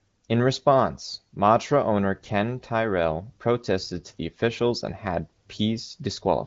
In response, Matra owner Ken Tyrrell protested to the officials and had Pease disqualified.